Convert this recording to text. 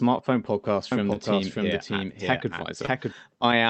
smartphone podcast from the team here at Tech Advisor. I